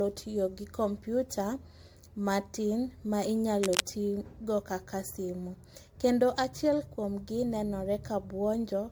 tiyo gi kompiuta matin ma inyalo tigo kaka simu. Kendo achiel kuomgi nenore kabuonjo